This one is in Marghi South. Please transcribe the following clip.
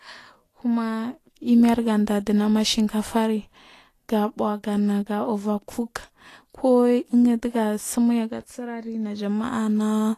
kuma imir gan ɗa ɗinamar shinkafa ga fuuh ga na luver cock ku indigo tsim yi aga tsir najama ana